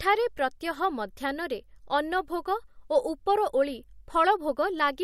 ଏଠାରେ ପ୍ରତ୍ୟହ ମଧ୍ୟାହ୍ନରେ ଅନ୍ନଭୋଗ ଓ ଉପରଓଳି ଫଳଭୋଗ ଲାଗି